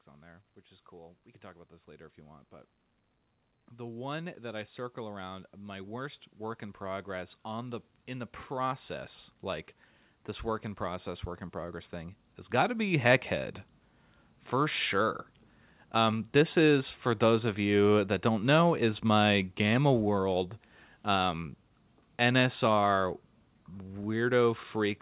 on there, which is cool. We can talk about this later if you want, but the one that I circle around my worst work in progress on the in the process, like this work in process, work in progress thing, has got to be Heckhead for sure. Um, this is for those of you that don't know, is my Gamma World um, NSR weirdo freaks